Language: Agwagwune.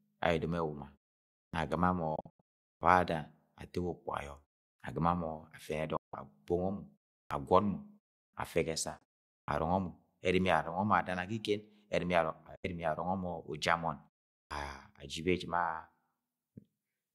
aye edomo ewuwuma nọ agɨma mọ awa adan atọ wu ukupuga ayọ. Agɨma mọ afẹnẹ dong akpọngọ mọ, agwọn mọ afẹ ga esa arọngọ mọ, erimi ye arọngọ mọ afe ga esa arọngọ mọ adana ga igen, erimi ye arọngọ mọ ujiamon aji beji ma